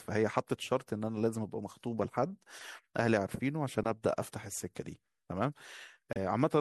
فهي حطت شرط ان انا لازم ابقى مخطوبة لحد اهلي عارفينه عشان ابدأ افتح السكة دي تمام آه عامة